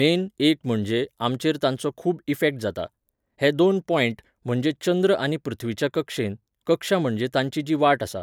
Main, एक म्हणजे, आमचेर तांचो खूब इफॅक्ट जाता. हे दोन पॉयंट, म्हणजे चंद्र आनी पृथ्वीच्या कक्षेंत, कक्षा म्हणजे तांची जी वाट आसा